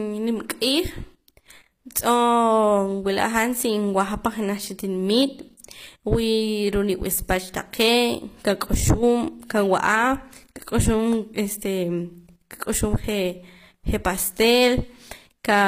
ninimq'iij tz'oo' nwila' han si waja pan jenaj cha tinimit wii ruu' niwuspach taqee' qak'uxum kawa'a qak'uxum este qak'uxum je' pastel